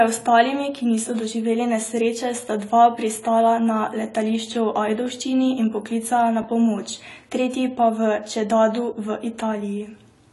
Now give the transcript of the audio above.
preostalimi, ki niso doživeli nesreče, sta dva pristala na letališču v Ajdovščini in poklicala na pomoč, tretji pa v Čedadu v Italiji.